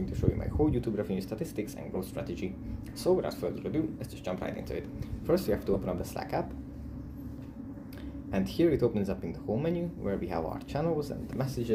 to show you my whole YouTube revenue statistics and growth strategy. So without further ado, let's just jump right into it. First we have to open up the Slack app. And here it opens up in the home menu where we have our channels and the messages